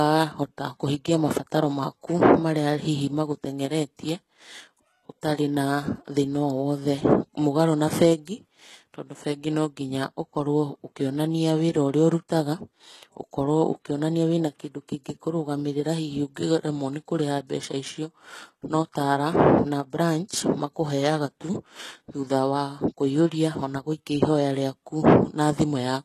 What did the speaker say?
ũkahota kũhingia mabataro maku hihi marĩa maguteng'eretie ũtarĩ na thina owothe. Mũgarũ na bengi, tondũ bengi no nginya ũkorwo ũkĩonania wĩra ũrĩa ũrũtaga, ũkorwo ũkĩonania wĩna kĩndũ kĩngĩkũrũgamĩrĩra hihi ũngĩremwo nĩ kũrĩha mbeca icio. NoTala na Branch makũheaga tũ thutha wa kũihũria ona gũikĩa ihoya rĩakũ na thimũ yakũ.